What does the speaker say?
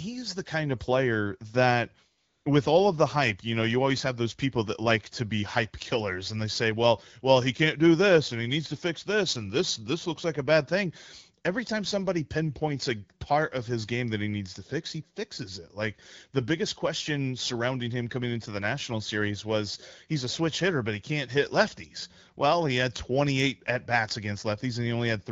he's the kind of player that with all of the hype, you know, you always have those people that like to be hype killers and they say, "Well, well, he can't do this and he needs to fix this and this this looks like a bad thing." every time somebody pinpoints a part of his game that he needs to fix, he fixes it. Like the biggest question surrounding him coming into the national series was he's a switch hitter, but he can't hit lefties. Well, he had 28 at bats against lefties and he only had